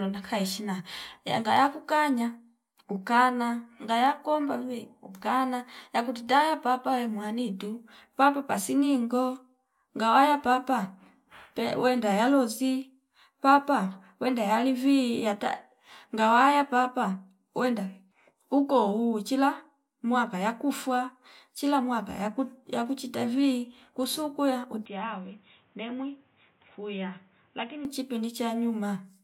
kulondoka kaishina yanga ya kukanya ukana ngaya kuomba vi ukala yakutita yapapa we mwanitu papo pasiningo ngawaya papa pe wenda yalosi papa wenda yalivi yata ngawaya papa wenda uko uu chila mwaka ya kufa chila mwaka yaku yakichita vi kusukuya kutia awe nemwi kuya lakini chipindi cha nyuma